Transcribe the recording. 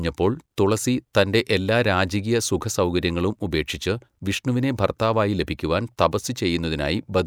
കഴിഞ്ഞപ്പോൾ, തുളസി തൻ്റെ എല്ലാ രാജകീയ സുഖസൗകര്യങ്ങളും ഉപേക്ഷിച്ച് വിഷ്ണുവിനെ ഭർത്താവായി ലഭിക്കുവാൻ തപസ്സ് ചെയ്യുന്നതിനായി